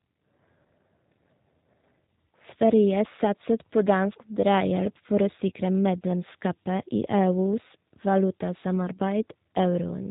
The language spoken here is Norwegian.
Sverige satset på dansk drahjelp for å sikre medlemskapet i EUs valutasamarbeid euroen.